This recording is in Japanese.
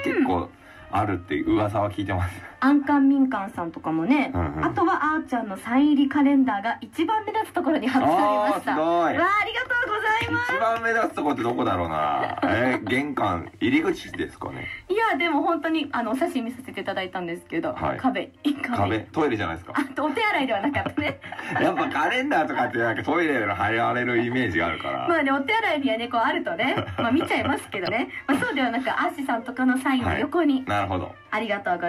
結構。あるっていう噂は聞いてます安官民間さんとかもね、うんうん、あとはあーちゃんのサイン入りカレンダーが一番目立つところに貼ってありましたわありがとうございます一番目立つところってどこだろうなえー、玄関入り口ですかねはでも本当にあのお写真見させていただいたんですけど、はい、壁壁トイレじゃないですかあお手洗いではなかったね やっぱカレンダーとかってなんかトイレの入られるイメージがあるからまあねお手洗いにはねこうあるとね、まあ、見ちゃいますけね、まあ、そうではなくアッシさんとかのサインの横に、はい、なるほどありがとうご